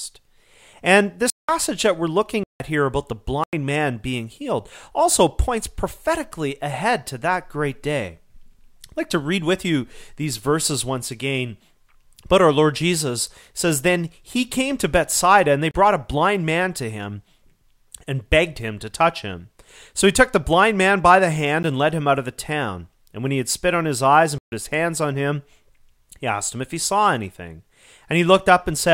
And this passage that we're looking at here about the blind man being healed also points prophetically ahead to that great day. I'd like to read with you these verses once again. But our Lord Jesus says, Then he came to Bethsaida, and they brought a blind man to him and begged him to touch him. So he took the blind man by the hand and led him out of the town. And when he had spit on his eyes and his hands on him, he asked him if he saw anything. And he looked up and said,